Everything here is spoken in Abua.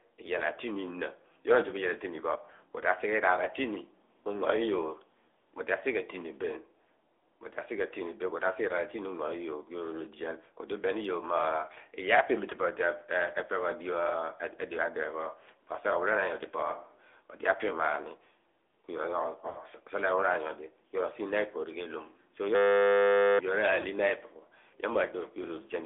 liraar a tini lina ku odi a sighe oniin a tini kungho i yoor i yaal a tini kuodi ubeni i yoor i duon mo iyaar pho e pe pho emite bo ḏio pho a ḏiphe pho, mo saar owilenaan nyodi mo odi a piomari. ku yoor opham lima pho ipe pho oreghelom yoor aal lina phoi kuodian